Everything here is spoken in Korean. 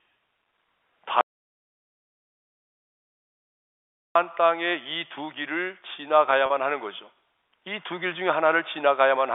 다른 이가나 땅의 이 두 길을 지나가야만 하는 거죠. 이두길 중에 하나를 지나가야만